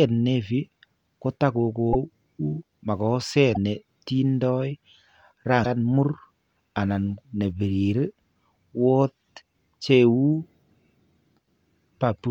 nevi kotaku ko uu mokoseet ne tindo raankyaat mur, anan ne biriir, wort che uu papules.